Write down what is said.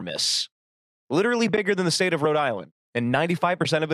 literally bigger than the state of Rhode Island, and 95% of it